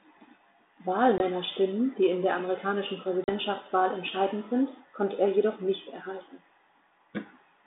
Wahlmännerstimmen, die in der amerikanischen Präsidentschaftswahl entscheidend sind, konnte er jedoch nicht erhalten.